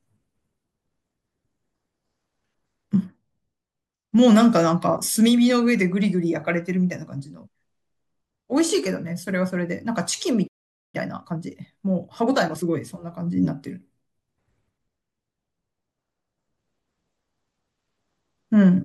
うんもうなんかなんか炭火の上でグリグリ焼かれてるみたいな感じの。美味しいけどね、それはそれで。なんかチキンみたいな感じ。もう歯ごたえもすごい、そんな感じになってる。うん。